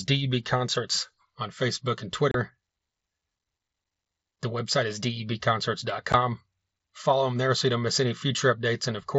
DEB Concerts on Facebook and Twitter. The website is debconcerts.com. Follow them there so you don't miss any future updates. And of